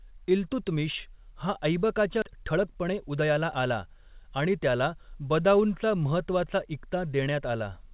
इल्तुतमिश हा ऐबकाच्या ठळकपणे उदयाला आला आणि त्याला बदाऊनचा महत्त्वाचा इक्ता देण्यात आला.